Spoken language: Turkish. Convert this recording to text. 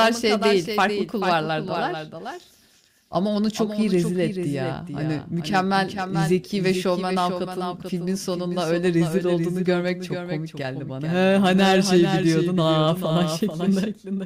onun kadar şey değil. Farklı kulvarlardalar. Ama onu çok iyi rezil etti ya. Hani mükemmel zeki ve şovmen avukatın filmin sonunda öyle rezil olduğunu görmek çok komik geldi bana. He, hani her şeyi biliyordun ha falan şeklinde.